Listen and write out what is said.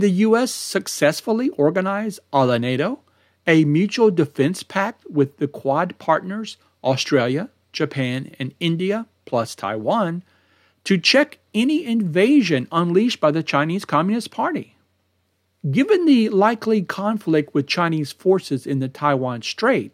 the U.S. successfully organize a la NATO a mutual defense pact with the Quad partners, Australia, Japan, and India, plus Taiwan, to check any invasion unleashed by the Chinese Communist Party. Given the likely conflict with Chinese forces in the Taiwan Strait,